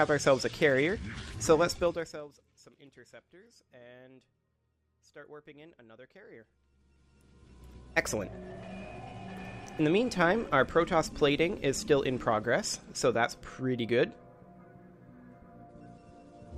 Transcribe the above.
ourselves a carrier. So let's build ourselves some interceptors and start warping in another carrier. Excellent. In the meantime, our Protoss plating is still in progress, so that's pretty good.